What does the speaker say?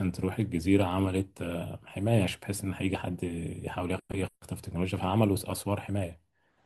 عشان تروح الجزيرة عملت آه، حماية عشان بحيث ان هيجي حد يحاول يخ- يخطف تكنولوجيا فعملوا اسوار حماية